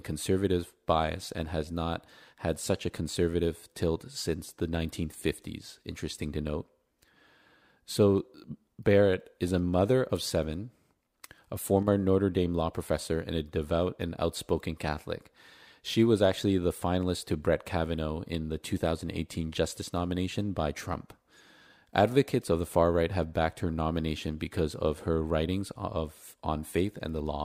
conservative bias and has not had such a conservative tilt since the 1950s. Interesting to note. So, Barrett is a mother of seven, a former Notre Dame law professor, and a devout and outspoken Catholic. She was actually the finalist to Brett Kavanaugh in the 2018 justice nomination by Trump. Advocates of the far right have backed her nomination because of her writings of, on faith and the law.